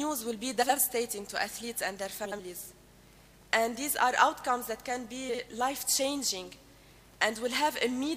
news will be devastating to athletes and their families. And these are outcomes that can be life-changing and will have immediate